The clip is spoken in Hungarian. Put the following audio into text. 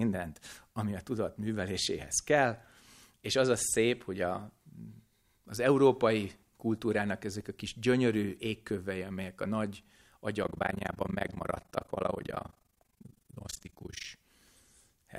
mindent, ami a tudat műveléséhez kell, és az a szép, hogy a, az európai kultúrának ezek a kis gyönyörű égkövei, amelyek a nagy agyagbányában megmaradtak valahogy a gnosztikus,